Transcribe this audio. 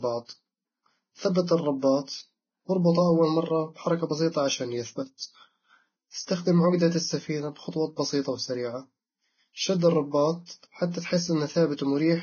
بعض ثبت الرباط وربطه أول مرة بحركة بسيطة عشان يثبت استخدم عقدة السفينّة بخطوات بسيطة وسريعة شد الرباط حتى تحس إنه ثابت ومريح